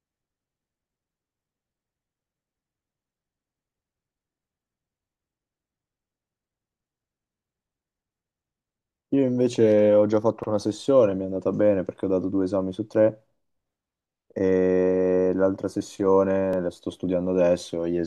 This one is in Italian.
Io invece ho già fatto una sessione, mi è andata bene perché ho dato due esami su tre E l'altra sessione la sto studiando adesso, ho gli